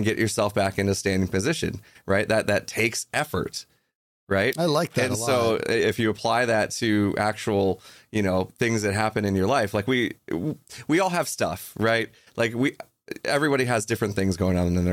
get yourself back into standing position, right? That, that takes effort right? I like that. And so lot. if you apply that to actual, you know, things that happen in your life, like we we all have stuff, right? Like we everybody has different things going on in their